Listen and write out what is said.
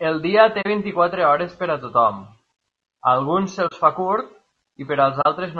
El dia té vint-i-quatre hores per a tothom: a alguns se'ls fa curt i per als altres